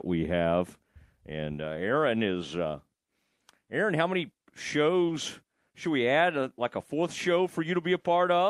we have. And uh, Aaron is uh, Aaron. How many shows should we add? Uh, like a fourth show for you to be a part of?